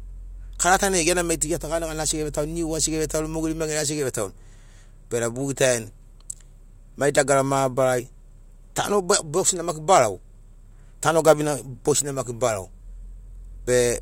kara ta nai gia tu ganigani asi gevetauni niu asi gevetauni mogeri maigeri asi gevetauni benamo bogitaiani mai dagara mabarari tano bosina maki barautano gabina bosina maki barau be